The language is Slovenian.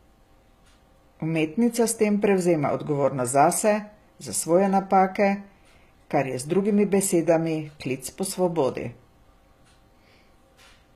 Umetnica s tem prevzema odgovornost zase, za svoje napake, kar je z drugimi besedami klic po svobodi.